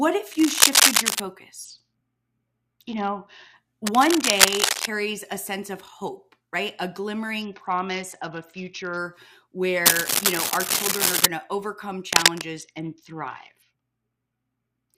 What if you shifted your focus? You know, one day carries a sense of hope, right? A glimmering promise of a future where, you know, our children are going to overcome challenges and thrive.